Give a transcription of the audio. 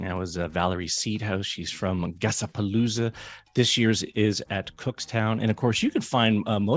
now is uh, Valerie Seedhouse. She's from Gussapolooza. This year's is at Cookstown. And of course, you can find uh, most